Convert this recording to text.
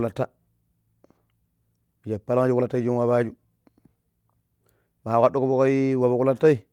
kuulata, minji palan shi kulata yiijin waapaju ma kpadikoi fok waapa kultai,